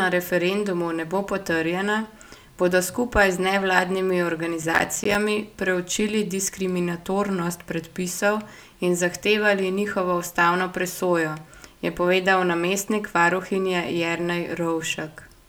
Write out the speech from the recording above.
na referendumu ne bo potrjena, bodo skupaj z nevladnimi organizacijami preučili diskriminatornost predpisov in zahtevali njihovo ustavno presojo, je povedal namestnik varuhinje Jernej Rovšek.